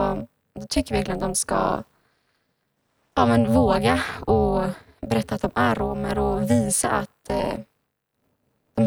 då tycker jag verkligen att de ska ja, men våga och berätta att de är romer och visa att eh, de